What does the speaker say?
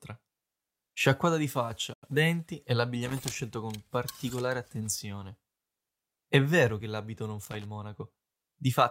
Sciacquata di faccia, denti e l'abbigliamento scelto con particolare attenzione. È vero che l'abito non fa il monaco. Difatti,